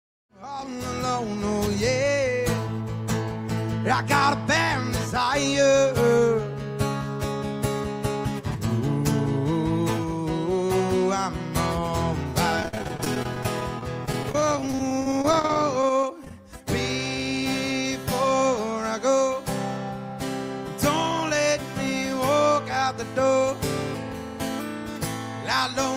I'm alone, oh yeah. I got a bad desire. Ooh, I'm on fire. Oh, oh, oh, Before I go, don't let me walk out the door. I don't